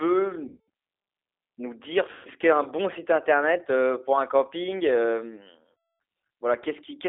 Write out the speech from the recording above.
peux nous dire ce ce qu'est un bon site internet pour un camping voilà, qu'est-ce